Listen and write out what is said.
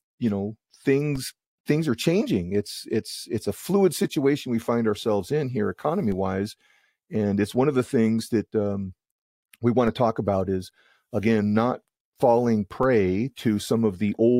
you know things things are changing. It's it's it's a fluid situation we find ourselves in here economy wise, and it's one of the things that um, we want to talk about is, again, not falling prey to some of the